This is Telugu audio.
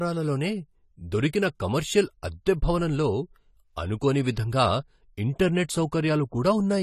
వారాలలోనే దొరికిన కమర్షియల్ అద్దె భవనంలో అనుకోని విధంగా ఇంటర్నెట్, సౌకర్యాలు కూడా ఉన్నాయి.